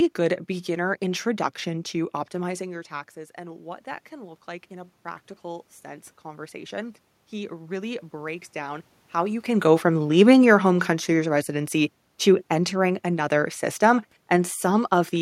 good beginner introduction to optimizing your taxes and what that can look like in a practical sense conversation. He really breaks down how you can go from leaving your home country's residency to entering another system and some of the